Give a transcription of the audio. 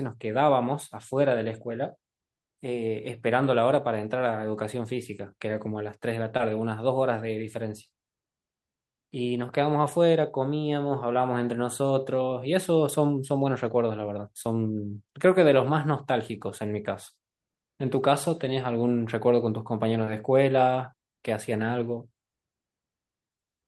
nos quedábamos afuera de la escuela eh, esperando la hora para entrar a educación física, que era como a las tres de la tarde, unas dos horas de diferencia. y nos quedábamos afuera, comíamos, hablábamos entre nosotros y eso son, son buenos recuerdos, la verdad. Son, creo que de los más nostálgicos en mi caso. En tu caso, ¿tenías algún recuerdo con tus compañeros de escuela que hacían algo?